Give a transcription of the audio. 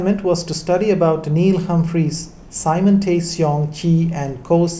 was to study about Neil Humphreys Simon Tay Seong Chee and Koh